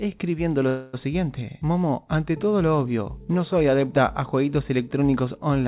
escribiendo lo siguiente. Momo, ante todo lo obvio, no soy adepta a jueguitos electrónicos